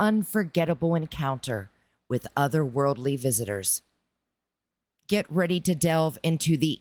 unforgettable encounter with otherworldly visitors. Get ready to delve into the